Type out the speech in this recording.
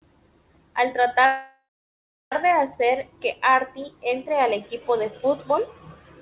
Al tratar de hacer que Artie entre al equipo de football,